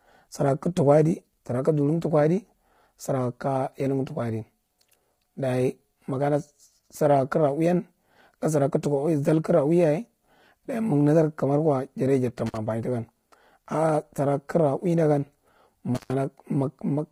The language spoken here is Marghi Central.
sira kagu tukih ahi siro ka durin tukuh ai gira ka yalgu tuguh adi daye makana sira kaga la uwiyan ka sira kagu tukuh zad agu lauwiyaye daye miaga nadar khiwmar ko jarye jartamo ampani tikan, sira kaya la uwidagan maka makmak